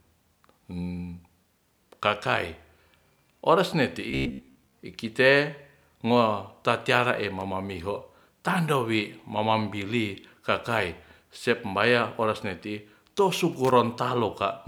kakai ores ne ti'i i kite ma tatiara e mamamiho tandowi mamambili kakai sep baya ores ne ti to su gorontalo ka